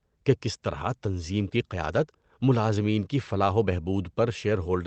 کہ کس طرح تنظیم کی قیادت ملازمین کی فلاح و بہبود پر شیئر ہولڈر